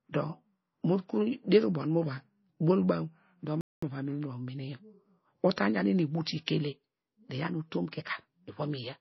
dor mu kuru deri ubo nu mu va bol baw dor mu va mene inum nu wor mu mene yor, uta yan te inum nu ibute ikel te dor iyaw nu utom kikar wa nu yia,